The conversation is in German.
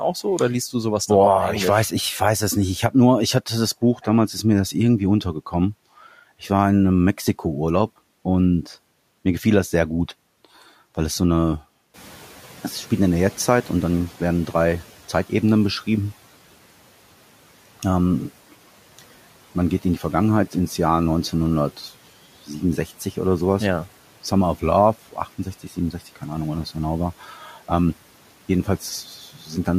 auch so oder liest du sowas dann Boah, ich weiß, ich weiß es nicht. Ich habe nur, ich hatte das Buch, damals ist mir das irgendwie untergekommen. Ich war in einem Mexiko-Urlaub und mir gefiel das sehr gut, weil es so eine, es spielt in der Jetztzeit und dann werden drei Zeitebenen beschrieben. Ähm, man geht in die Vergangenheit, ins Jahr 1900 67 oder sowas. Ja. Summer of Love, 68, 67, keine Ahnung, wann das genau war. Ähm, jedenfalls sind dann